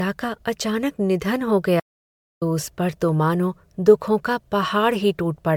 का अचानक निधन हो गया तो उस पर तो मानो दुखों का पहाड़ ही टूट